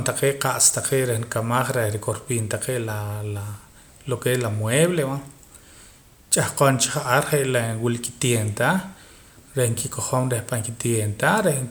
qa'sa taqee' reh rikamaj reh nrikor piim taqee' la la lo ke es la mueble va ch'ahqon cha ja'ar je' laa wila kiti'eenta reh nikijom pan kiti'eenta reh